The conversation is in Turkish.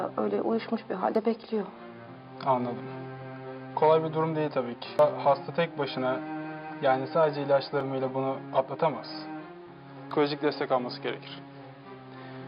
öyle uyuşmuş bir halde bekliyor. Anladım. Kolay bir durum değil tabii ki. durumda hasta tek başına yani sadece ilaçların yardımıyla bunu atlatamaz. Psikolojik destek alması gerekir.